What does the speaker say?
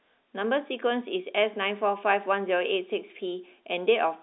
number sequence is S nine four five one zero eight six P and date of